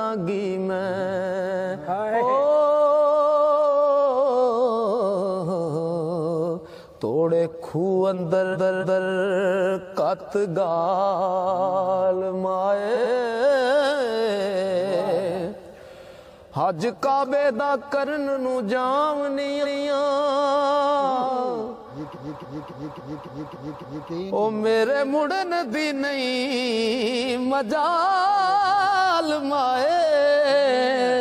ਮੁੜਾਂਗੀ ਮੈਂ ਓ ਖੂ ਅੰਦਰ ਕਤ ਗਾਲ ਮਾਏ ਹਜ ਕਾਬੇ ਦਾ ਕਰਨ ਨੂੰ ਜਾਵਨੀਆਂ ਉਹ ਮੇਰੇ ਮੁੜਨ ਦੀ ਨਹੀਂ ਮਜਾਲ ਮਾਏ